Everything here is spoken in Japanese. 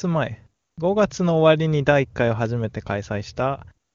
前、5月の終わりに第1回を初めて開催した